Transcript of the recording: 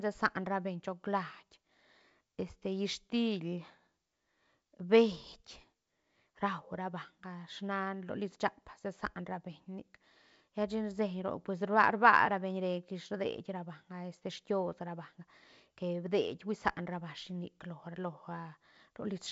se saan ra beñ choclait este hiïstil beït raura banga snaan rolis shaap se san ra beñ nic lla chine rseen roc pues rba- rba ra beñ rec ish rdiet ra banga este squíos ra banga que bidei que huisan ra banga shi nic lo- lo a ro lïs